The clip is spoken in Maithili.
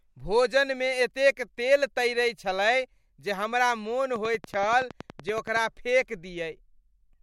भोजन मे एतेक तेल तैरै छलै जे हमरा मोन होइत छल जे ओकरा फेक दियै।